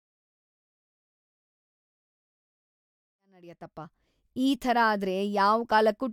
ಗಮನ ಹರ್ಸೋದ್ಬಿಟ್ಟು ನಮ್ ದೇಶ್ದಲ್ಲಿ ಅದೆಷ್ಟ್‌ ರಾಜ್ಕೀಯ ನಡ್ಯತ್ತಪ.. ಈ ಥರ ಆದ್ರೆ ‌ಯಾವ್‌ ಕಾಲಕ್ಕೂ